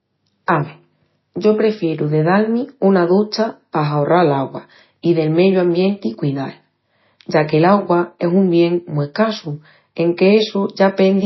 Ave, yo prefieru de dal-mi una ducha pa ahorral agua i del meyu ambienti cudial, ya que l'augua es un bien mu escassu, enque essu ya pendi